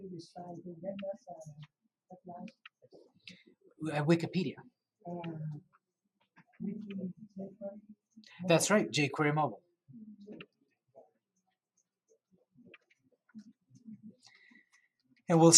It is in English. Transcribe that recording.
this to get us uh, line? Uh, Wikipedia. Uh, Wikipedia. That's right, jQuery Mobile. And we'll